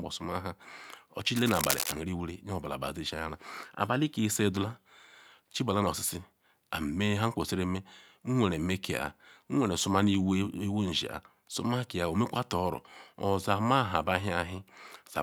agbogba besu agbogba sumakpa ochile nu abali anwuri nyeobula yashenanyara. Abuke ise dula chibula nu oshishi ame nha ekweziri ome nweren meka nweren suman iwo iwonzia suma ka omekwata oro ozama ha be hiaewhi